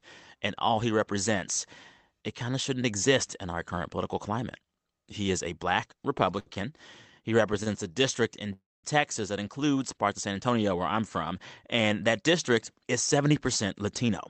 and all he represents, it kind of shouldn't exist in our current political climate. He is a black Republican. He represents a district in Texas that includes parts of San Antonio, where I'm from, and that district is 70% Latino.